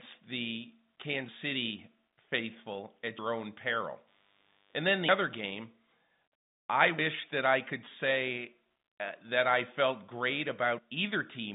the Kansas City faithful at your own peril. And then the other game, I wish that I could say uh, that I felt great about either team